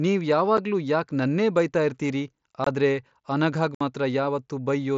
ನೀವ್ ಯಾವಾಗ್ಲೂ ಯಾಕ್ ನನ್ನೇ ಬೈತಾ ಇರ್ತೀರಿ, ಆದ್ರೆ ಅನಘಾಗ್ ಮಾತ್ರ ಯಾವತ್ತೂ ಬೈಯ್ಯೋದೇ